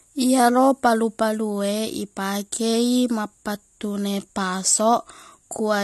Iyaro palu-palu e ipakei mappattune pasok ko